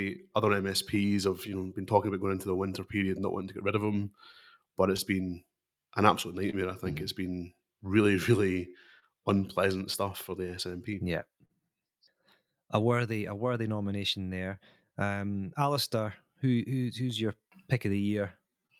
Other MSPs have you know been talking about going into the winter period, not wanting to get rid of him, but it's been an absolute nightmare. I think mm. it's been really, really unpleasant stuff for the SNP. Yeah, a worthy, a worthy nomination there. Um, Alistair, who, who, who's your pick of the year?